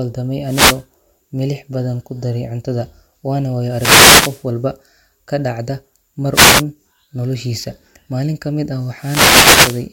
khaldamey anigoo milix badan ku daray cuntada, waana waayo-aragnimo qof walba ka dhacda mar uun noloshiisa. Maalin ka mid ah waxaan go’aansaday